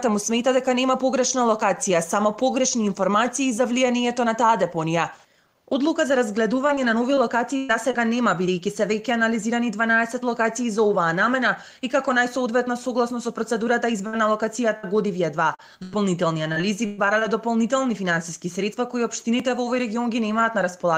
понатаму смета дека нема погрешна локација, само погрешни информации за влијанието на таа депонија. Одлука за разгледување на нови локации за сега нема, бидејќи се веќе анализирани 12 локации за оваа намена и како најсоодветна согласно со процедурата избрана локацијата Годивија 2. два. Дополнителни анализи би барале дополнителни финансиски средства кои општините во овој регион ги немаат на